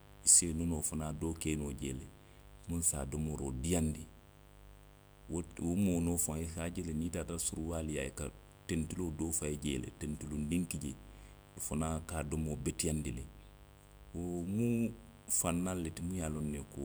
i si nonoo doo fanaŋ ke noo jee le. muŋ se a domoroo diiyaandi. Wo to, wo moono fawoi ka a je le niŋ i taata suruwaalu yaa i ka tentuloo doo fayi jee le, tentulundiŋ ki jee. Wo fanaŋ ka a domoo beteyaandi le. Wo mu fannaalu le ti muŋ ye a loŋ ne ko